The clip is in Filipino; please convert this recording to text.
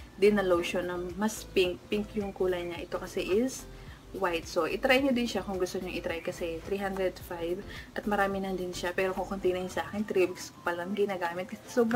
din na lotion na mas pink. Pink yung kulay niya. Ito kasi is white. So, itry nyo din siya kung gusto nyo itry kasi 305 at marami na din siya. Pero kung konti na yun sa akin, 3 weeks ko palang ginagamit kasi sobrang